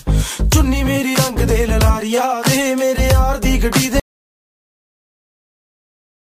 ਚੁੰਨੀ ਮੇਰੀ ਰੰਗ ਦੇ ਲਲਾਰੀਆ ਵੇ ਮੇਰੇ ਯਾਰ ਦੀ ਗੱਡੀ ਦੇ